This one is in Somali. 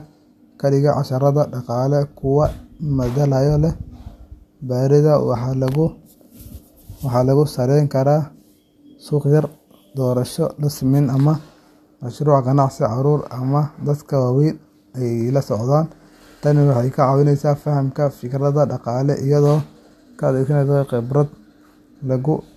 ka dhigaya casharada dhaqaalaha kuwo madadaalo leh. Baridda waa in lagu saleeyaa waxqabad toos ah sida abaabulidda suuq yar, doorasho la sameeyo, ama mashruuc ganacsi carruurta ama dadka waaweyn ay la socdaan. Tani waxay ka caawisaa fahamka fikradaha dhaqaalaha iyadoo la adeegsanayo khibrad, halkii lagu